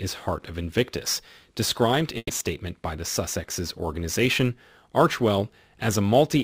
is Heart of Invictus, described in a statement by the Sussex's organization, Archewell, as a